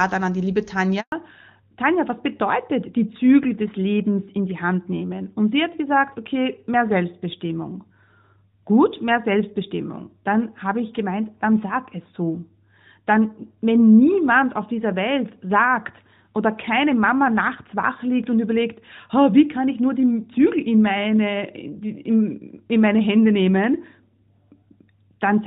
war dann an die liebe Tanja, Tanja, was bedeutet die Zügel des Lebens in die Hand nehmen? Und sie hat gesagt, okay, mehr Selbstbestimmung. Gut, mehr Selbstbestimmung. Dann habe ich gemeint, dann sag es so. Dann, wenn niemand auf dieser Welt sagt, oder keine Mama nachts wach liegt und überlegt, oh, wie kann ich nur die Zügel in meine, in meine Hände nehmen, dann